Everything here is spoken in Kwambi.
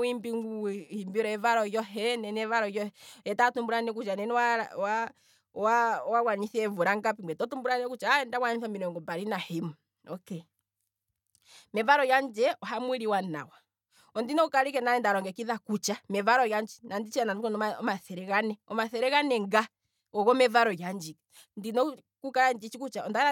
imbi ngaa uhimbilo, nena evalo lyohe, nena evalo lyohe, yo taya tumbula ne kutya nena emvalo lyohe owa- owa- owa gwanitha eemvula ngapi, ngwee to tumbula ne kutya onda gwanitha omilongo mbali na himwe, okay, mevalo lyandje ohamu liwa nawa ondina oku kala ike nda longekidha kutya nanditye ondina ike omathele gane, omathele gane nga ogo mevalo lyandje ike ndina oku kala nditshi kutya onda